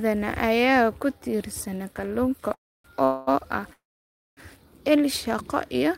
badan ayaa ku tiirsan kalluunka oo ah il shaqo iyo